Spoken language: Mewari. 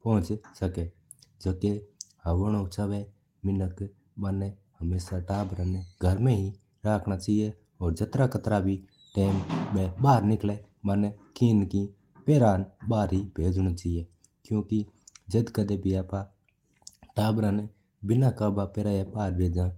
पोचया करे है मिणक नै हमेशा तांबरा नै घरर में ही राखणो चाहवो है और ध्यान राखणो चाहवो। अग्र बार निकला तो की ना की फेणर बार निकालणो